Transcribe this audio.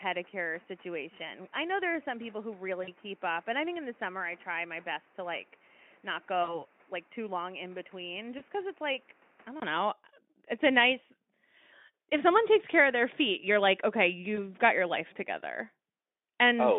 pedicure situation i know there are some people who really keep up and i think in the summer i try my best to like not go like too long in between just because it's like i don't know it's a nice if someone takes care of their feet you're like okay you've got your life together and oh